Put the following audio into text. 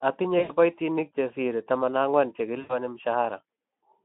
Atinye kiboitinik che sirei 14 che kilipani mshahara.